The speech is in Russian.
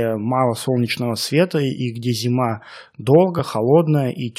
мало солнечного света и где зима долгая, холодная и